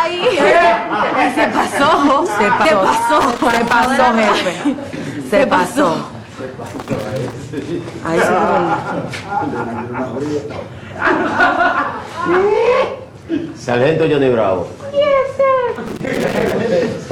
Se pasó. Se pasó. Se pasó, jefe. Se pasó. Ahí se Sargento Johnny Bravo.